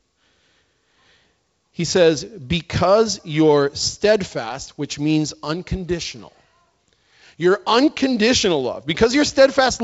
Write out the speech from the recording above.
He says, Because you're steadfast, which means unconditional. Your unconditional love, because your steadfast